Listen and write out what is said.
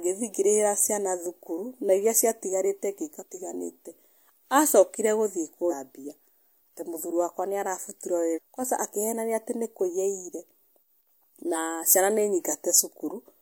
ngĩthiĩ ngĩrĩhĩra ciana thukuru na iria ciatigarite ngĩka ũtiganĩte. Acokire gũthiĩ kũnjambia atĩ mũthuri wakwa nĩ arabutirwo wĩra, kwanza akĩhenania atĩ nĩ kũiya aiyire, na ciana nĩ nyingate cukuru,